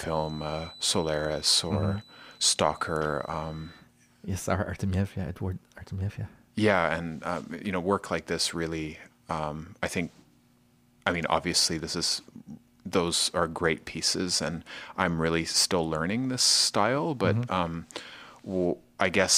film uh, Solaris or mm-hmm. Stalker. Um, yes, our Artemyevia, Edward Artemyevia. Yeah, and um, you know, work like this really, um, I think, I mean, obviously, this is those are great pieces, and I'm really still learning this style, but. Mm-hmm. Um, well, I guess